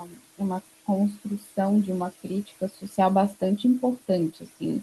uma construção de uma crítica social bastante importante, assim.